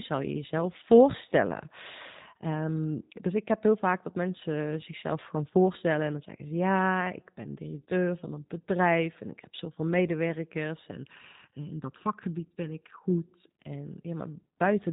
zou je jezelf voorstellen? Ehm, dus ik heb heel vaak dat mensen zichzelf gaan voorstellen en dan zeggen ze ja, ik ben directeur van een bedrijf en ik heb zoveel medewerkers en in dat vakgebied ben ik goed. En ja, maar buiten